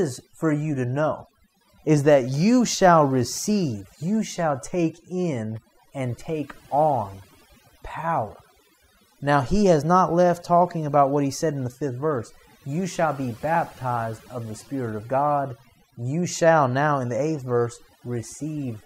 is for you to know is that you shall receive, you shall take in and take on power. Now, he has not left talking about what he said in the fifth verse you shall be baptized of the Spirit of God. You shall now, in the eighth verse, receive